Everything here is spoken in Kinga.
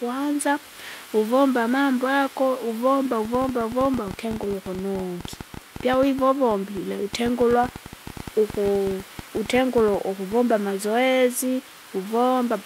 jakwanza, uvomba amambo ago uvomva uvomba uvomba utengua ukunungye, pyawiva uvombile utengurya uku utengura ukuvomba amazoezi, uvomba